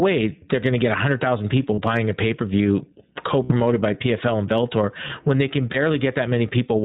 way they're going to get 100,000 people buying a pay per view co promoted by PFL and Bellator when they can barely get that many people